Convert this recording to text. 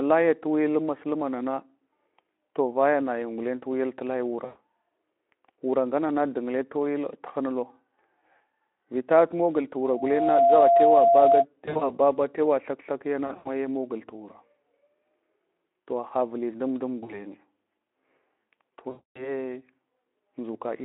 layu tuwaya lan masalmana na, to vaya nayin guleng tuwoyal tuyal wura. Wura nganana dungle tuhnulo, vitatu mogul wura gulengna dʒagha tewa baga lewa baba, tana thak thak yana maye mogul tu wura. To ha vathi thum thum gulenye to naye ndʒuka